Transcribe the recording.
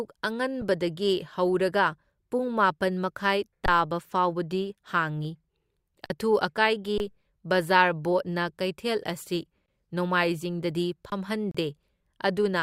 ꯑꯉꯟꯕꯗꯒꯤ ꯍꯧꯔꯒ ꯄꯨꯡ ꯃꯥꯄꯟ ꯃꯈꯥꯏ ꯇꯥꯕꯐꯥꯎꯕꯗꯤ ꯍꯥꯡꯢ, ꯑꯊꯨ ꯑꯀꯥꯏꯒꯤ ꯕꯖꯥꯔ ꯕꯣꯠꯅ ꯀꯩꯊꯦꯜ ꯑꯁꯤ ꯅꯣꯡꯃꯥꯏꯖꯤꯡꯗꯗꯤ ꯐꯝꯍꯟꯗꯦ ꯑꯗꯨꯅ